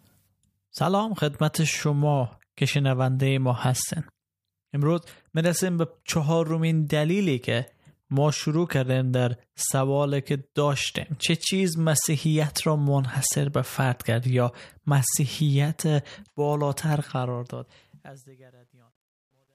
سلام خدمت شما که شنونده ما هستن امروز میرسیم به چهارمین دلیلی که ما شروع کردیم در سوال که داشتیم چه چیز مسیحیت را منحصر به فرد کرد یا مسیحیت بالاتر قرار داد از دیگر ادیان ما